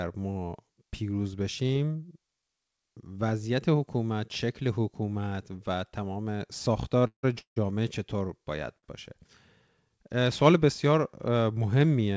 ما پیروز بشیم وضعیت حکومت شکل حکومت و تمام ساختار جامعه چطور باید باشه سوال بسیار مهمیه